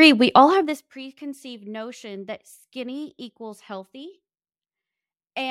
we all have this preconceived notion that skinny equals healthy.